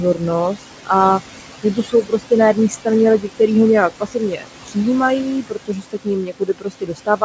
pozornost a že tu jsou prostě na jedné straně lidi, kteří ho nějak pasivně přijímají, protože se k ním někudy prostě dostává, jsou